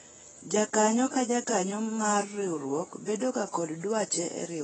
jakanyo ka jakanyo mar riwruok bedo ga kod dwache e